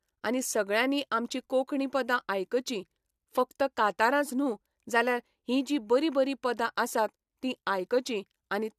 आनी सगळ्यांनीं आमचीं कोंकणी पदां आयकचीं फक्त कांतारांच न्हू जाल्यार हीं जीं बरीं बरीं पदां आसात तीं आयकचीं आनी